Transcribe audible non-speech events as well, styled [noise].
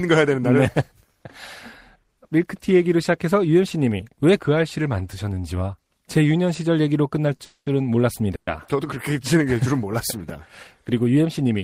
거 해야 되는 날은? 네. 밀크티 얘기로 시작해서 UMC님이 왜 그 알씨를 만드셨는지와 제 유년 시절 얘기로 끝날 줄은 몰랐습니다. 저도 그렇게 진행될 줄은 몰랐습니다. [laughs] 그리고 UMC님이